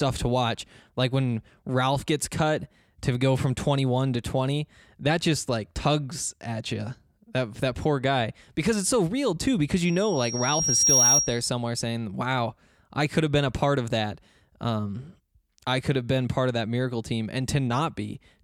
stuff to watch. Like when Ralph gets cut to go from 21 to 20, that just like tugs at you. That that poor guy because it's so real too because you know like Ralph is still out there somewhere saying, "Wow, I could have been a part of that." Um, I could have been part of that miracle team and to not be,